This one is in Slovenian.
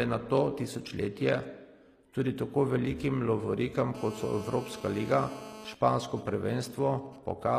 na to tisočletje, tudi tako velikim lovorikam kot so evropska liga, špansko prvenstvo, pokal